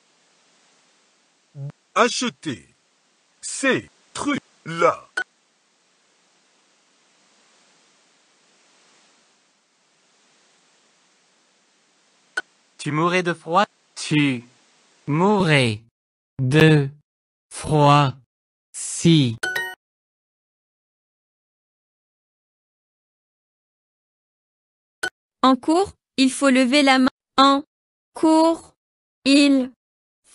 Acheter. Ces trucs-là. Tu mourrais de froid Tu mourrais de froid si. En cours, il faut lever la main. court il